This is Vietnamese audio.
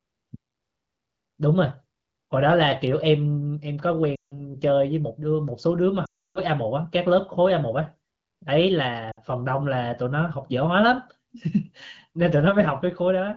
đúng rồi hồi đó là kiểu em em có quen chơi với một đứa một số đứa mà a một á các lớp khối a một á ấy là phần đông là tụi nó học dở hóa lắm nên tụi nó mới học cái khối đó